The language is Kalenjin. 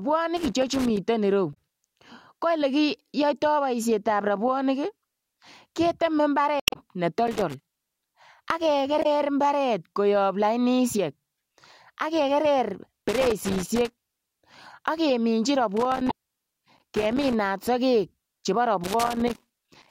robwonik ichechu muten ireu ko elekiyouto boushetab robwonik ii keteme imbaret netoldo ak kekerer imbaret koyob lainishek, ak kekerer beresishek ak kemin robwonik keminat sokek chebo robwonik,